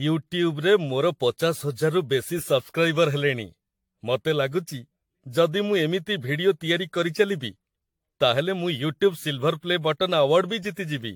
ୟୁଟ୍ୟୁବ୍‌ରେ ମୋର ୫୦,୦୦୦ରୁ ବେଶି ସବସ୍କ୍ରାଇବର ହେଲେଣି । ମତେ ଲାଗୁଚି ଯଦି ମୁଁ ଏମିତି ଭିଡିଓ ତିଆରି କରିଚାଲିବି, ତା'ହେଲେ ମୁଁ "YouTube silver play' button" award ବି ଜିତିଯିବି ।